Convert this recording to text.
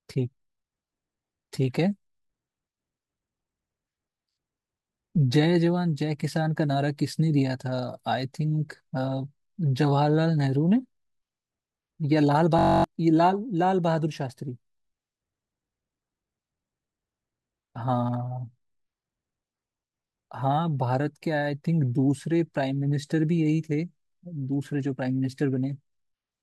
ठीक ठीक है जय जवान जय किसान का नारा किसने दिया था आई थिंक जवाहरलाल नेहरू ने या लाल ये लाल लाल बहादुर शास्त्री हाँ हाँ भारत के आई थिंक दूसरे प्राइम मिनिस्टर भी यही थे दूसरे जो प्राइम मिनिस्टर बने